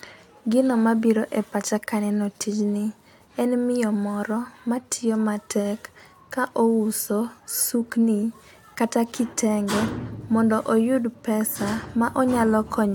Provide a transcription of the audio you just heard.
Gino mabiro e pacha kaneno tijni en miyo moro matiyo matek ka ouso sukni kata kitenge mondo oyud pesa ma onyalo